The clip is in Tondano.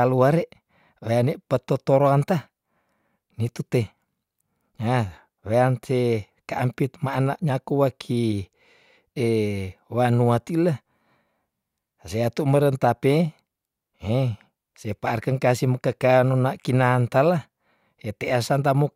kaluare weane petoto ranta nitute weanti ka ampit ma ane nyaku waki wa nu wa tile seatu meren tape "heh" separ ken kasih mekekan ona kina an tala hete asan tamo